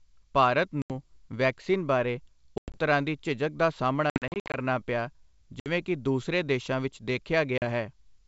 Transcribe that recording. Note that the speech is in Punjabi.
ਭਾਰਤ ਨੂੰ ਵੈਕਸੀਨ ਬਾਰੇ ਉਸ ਤਰ੍ਹਾਂ ਦੀ ਝਿਝਕ ਦਾ ਸਾਹਮਣਾ ਨਹੀਂ ਕਰਨਾ ਪਿਆ ਜਿਵੇਂ ਕਿ ਦੂਸਰੇ ਦੇਸ਼ਾਂ ਵਿੱਚ ਦੇਖਿਆ ਗਿਆ ਹੈ।